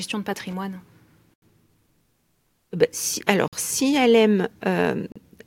gestion de patrimoine bah, Alors, si elle aime